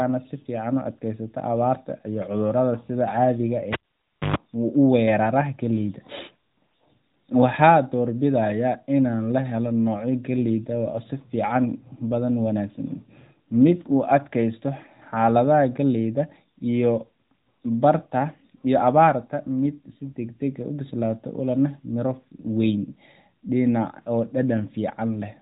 si fiican u adkaysata abaarta iyo cudurrada sida caadiga u weerara galleyda. Waxaan doorbidayaa in la beero nooc galley ah oo leh sifooyin badan oo wanaagsan: mid u adkaysta xaaladaha kuleylka iyo abaarta, mid si degdeg ah u bislaada, oo leh miro weyn, dhadhan fiican, leh